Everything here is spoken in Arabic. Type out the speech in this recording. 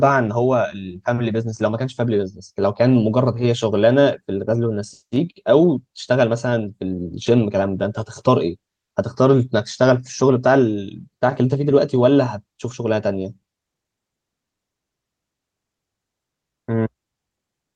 بقى عن هو الفاميلي بيزنس لو ما كانش فاميلي بيزنس لو كان مجرد هي شغلانه في الغزل والنسيج او تشتغل مثلا في الجيم كلام ده انت هتختار ايه؟ هتختار انك تشتغل في الشغل بتاع ال... بتاعك اللي انت فيه دلوقتي ولا هتشوف شغلانه تانيه؟ مم.